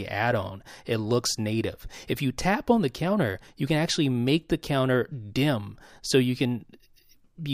add on. It looks native. If you tap on the counter, you can actually make the counter dim so you can be